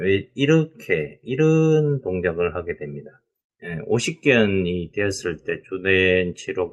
이렇게 이런 동작을 하게 됩니다. 50견이 예, 되었을 때 주된 치료가